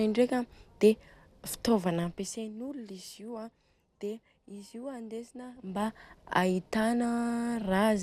io ndreka a dia fitaovana ampiasain'olana izy io an. Dia izy io andesina mba ahitana raha